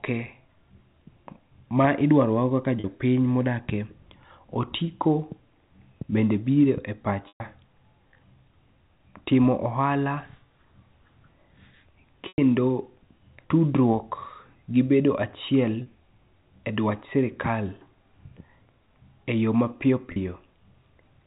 ma idwaro wa kaka jopiny ma odake, otiko bende biro e pacha. Timo ohala kendo tudruok, gi bedo achiel e dwach sirkal e yo ma piyo piyo.